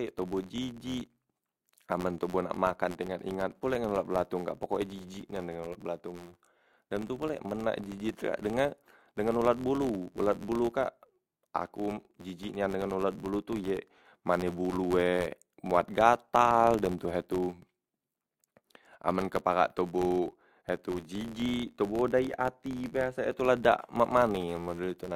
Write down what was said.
toboh jijik, amen toboh nak makan teingat- ingat pulek ngan ulat belatung kak pokoknye jijik nian dengan ulat belatung. Dem tu pulek men nak jijik tu denga dengan ulat bulu, ulat bulu kak aku jijik nian dengan ulat bulu tu ye mane bulu ye muat gatal dem tu ye tu amen kepalak toboh ye tu jijik, toboh dayi ati be asek e tu la dak mak mane model tu na